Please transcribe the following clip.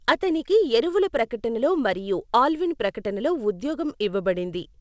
అతనికి ఎరువుల ప్రకటనలో మరియు ఆల్విన్ ప్రకటనలో ఉద్యోగం ఇవ్వబడింది.